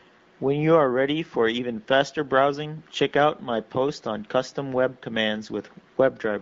When you are ready for even faster browsing, check out my post on Custom web commands with WebDriver.